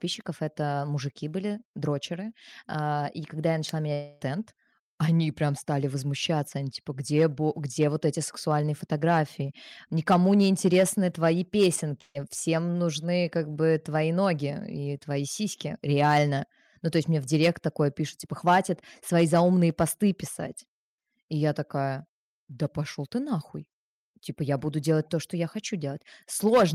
подписчиков — это мужики были, дрочеры. А, и когда я я начала менять контент, они прям стали возмущаться. Они типа, где, бо, где вот эти сексуальные фотографии? Никому не интересны твои песенки. Всем нужны как бы твои ноги и твои сиськи. Реально. Ну, то есть мне в директ такое пишут, типа, хватит свои заумные посты писать. И я такая, да пошел ты нахуй. Типа, я буду делать то, что я хочу делать. Сложно,